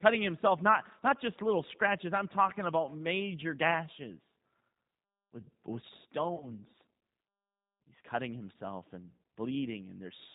cutting himself, not, not just little scratches. I'm talking about major gashes with, with stones. He's cutting himself and bleeding, and there's